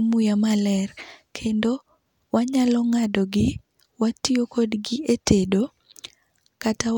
muya maler kendo wanyalo ng'ado gi watiyo kod gi e tedo, kata